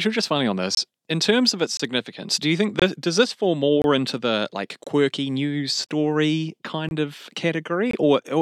just finally on this, in terms of its significance, do you think does this fall more into the like quirky news story kind of category, or or